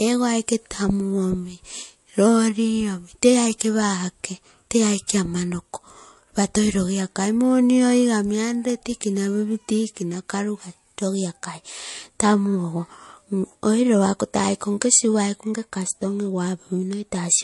tamuu omi, loin omi tee aike amanoko ropa toi logiakai money oigami hundred kina, fifty kina, rogiakai tamu ogo oiro akoo taa eikonke siwaikuu custom egu apominoi egu apomino taa